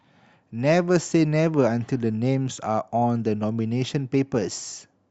never say never until the names are on the nomination papers